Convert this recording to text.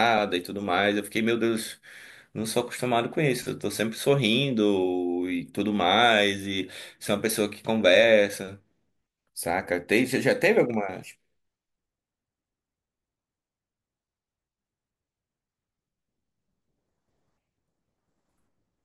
e tudo mais. Eu fiquei, meu Deus, não sou acostumado com isso. Eu tô sempre sorrindo e tudo mais, e sou uma pessoa que conversa, saca? Tem, já já teve alguma?